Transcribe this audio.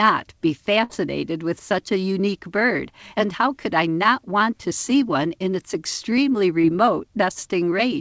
not be fascinated with such a unique bird? And how could I not want to see one in its extremely remote nesting range?